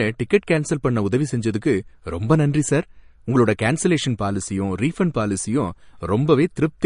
ticket cancel பண்ண உதவி செஞ்சதுக்கு ரொம்ப நன்றி சார், உங்களோட கேன்சலேஷன் பாலிசியும் ரீஃபண்ட் பாலிசியும் ரொம்பவே